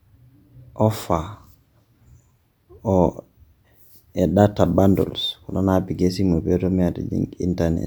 offer e data bundles kuna naapik esimu pee etumokini aatijing' internet